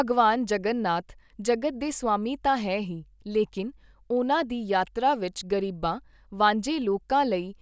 ਭਗਵਾਨ ਜਗਨਨਾਥ ਜਗਤ ਦੇ ਸਵਾਮੀ ਤਾਂ ਹੈਣ ਹੀ, ਲੇਕਿਨ ਉਨ੍ਹਾਂ ਦੀ ਯਾਤਰਾ ਵਿੱਚ ਗ਼ਰੀਬਾਂ, ਵਾਂਝੇ ਲੋਕਾਂ ਲਈ